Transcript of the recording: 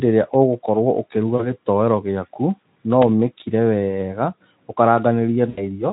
ĩrĩa ũgũkorwo ũkĩruga gĩtowero gĩaku, no ũmĩkire weega, ũkaranganĩrie irio,